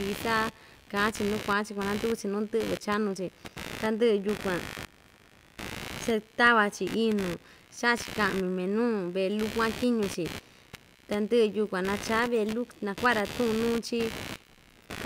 isaꞌa kaꞌan‑chi nuu kuaꞌan‑chi kuanandu‑chi nuu ndɨꞌvɨ chanu‑chi tandɨꞌɨ yukuan cha tava‑chi inu chaꞌa‑chi kaꞌmi minuu velu kuaꞌan tyiñu‑chi ta ndɨꞌɨ yukuan nachaa velu nakua‑ra tuꞌun nuu‑chi